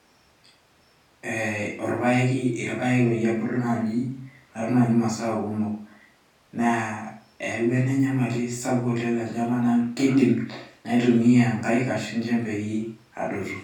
eeh orpaeki irpaek peebuli naaji anaa masaa kumok, naa eyaua ena enyamali sapuk kiidim naitumia nkaik arashu njembei adotunye.